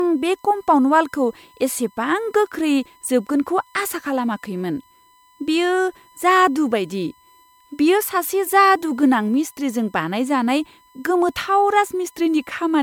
बे कम्पाउन्ड वालखौ एसेबां गोख्रै जोबगोनखौ आसा खालामाखैमोन, बेयो जादु बायदि! बेयो सासे जादुगोनां मिस्ट्रिजों बानायजानाय गोमोथाव राजमिस्ट्रिनि खामानि!